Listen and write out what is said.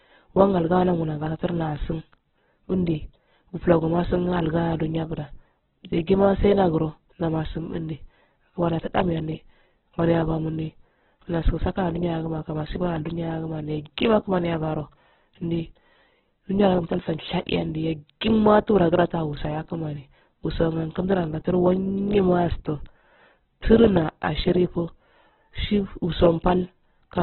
wanagalnaga gagurnasun undi balogumsa a lunyabuda yaggima sai lagunde da masindi kimaniyatun namadiyandi kimaniyamamondi nasunkanya kimaniyansibanduworo yaggima kimiyaboro ndi kinyalagun shadiya ndi yaggima turagiwasawusa ya kimani wusanguntaura wanyyimasto surma ashirko shirfuwusunfal